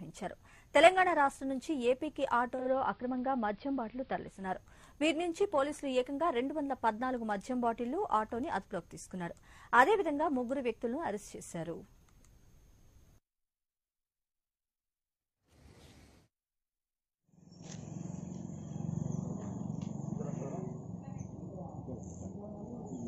నిర్వహించారు తెలంగాణ రాష్ట్రం నుంచి ఏపీకి ఆటోలో అక్రమంగా మద్యం బాటిల్ తరలిస్తున్నారు వీరి నుంచి పోలీసులు ఏకంగా రెండు వందల పద్నాలుగు మద్యం బాటిళ్లు ఆటోని అదుపులోకి తీసుకున్నారు అదేవిధంగా ముగ్గురు వ్యక్తులను అరెస్ట్ చేశారు